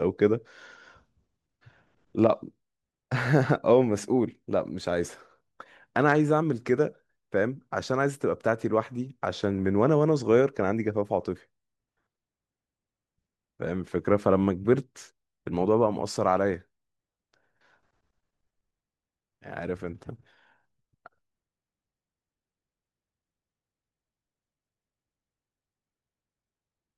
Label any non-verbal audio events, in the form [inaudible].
او كده لا [laughs] او مسؤول لا مش عايزه انا عايز اعمل كده فاهم عشان عايز تبقى بتاعتي لوحدي عشان من وانا وانا صغير كان عندي جفاف عاطفي فاهم الفكره فلما كبرت الموضوع بقى مؤثر عليا يعني عارف انت